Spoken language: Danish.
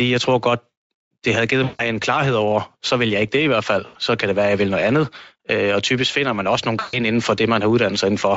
lige, jeg tror godt, det havde givet en klarhed over, så vil jeg ikke det i hvert fald. Så kan det være, at jeg vil noget andet. Øh, og typisk finder man også nogle grene inden for det, man har uddannet sig inden for,